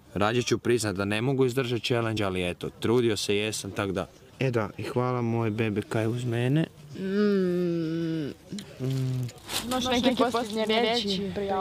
Rađe ću priznat da ne mogu izdržati challenge, ali eto, trudio se jesam, tak da. E da, i hvala moj bebe kaj uz mene. Mm. Mm. Imaš neke posljednje riječi prije